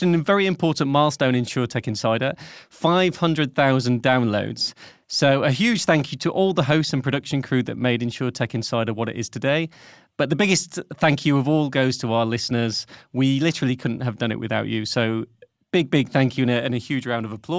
a very important milestone in SureTech Insider 500,000 downloads. So, a huge thank you to all the hosts and production crew that made Insurtech Insider what it is today. But the biggest thank you of all goes to our listeners. We literally couldn't have done it without you. So, big, big thank you and a, and a huge round of applause.